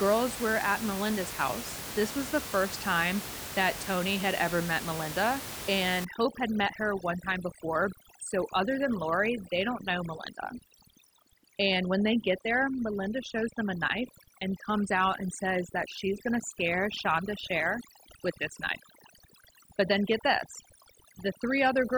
girls were at Melinda's house, this was the first time that Tony had ever met Melinda. And Hope had met her one time before. So, other than Lori, they don't know Melinda. And when they get there, Melinda shows them a knife and comes out and says that she's going to scare Shanda Sharer with this knife. But then get this the three other